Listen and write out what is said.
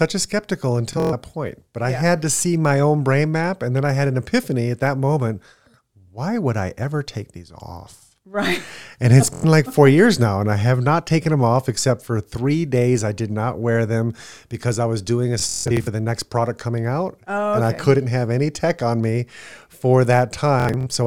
such a skeptical until that point. But I yeah. had to see my own brain map. And then I had an epiphany at that moment. Why would I ever take these off? Right. And it's been like four years now, and I have not taken them off except for three days. I did not wear them because I was doing a study for the next product coming out, oh, okay. and I couldn't have any tech on me for that time, so